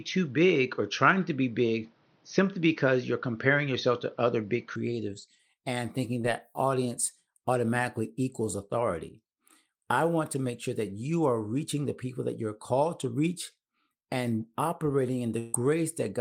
too big or trying to be big simply because you're comparing yourself to other big creatives and thinking that audience automatically equals authority. I want to make sure that you are reaching the people that you're called to reach and operating in the grace that